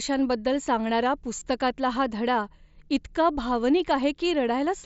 संघर्षांबद्दल सांगणारा पुस्तकातला हा धडा इतका भावनिक आहे की रडायलाच